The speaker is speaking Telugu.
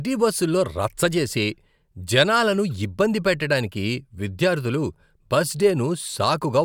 బస్సుల్లో రచ్చ చేసి, జనాలను ఇబ్బంది పెట్టటానికి విద్యార్థులు బస్డేను సాకుగా